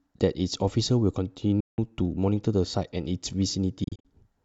that its officers will continue to monitor the site and its vicinity